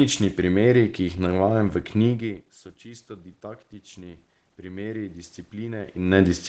Klinični primeri, ki jih navajam v knjigi, so čisto didaktični primeri discipline in